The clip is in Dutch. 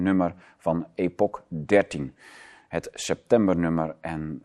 nummer van Epoch 13. Het septembernummer en...